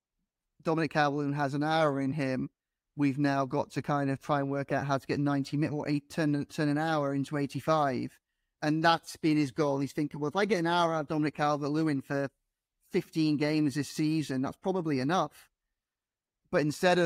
Dominic Calvert has an hour in him. We've now got to kind of try and work out how to get ninety minutes or eight turn turn an hour into eighty five, and that's been his goal. He's thinking, well, if I get an hour out of Dominic Calvert Lewin for 15 games this season. That's probably enough. But instead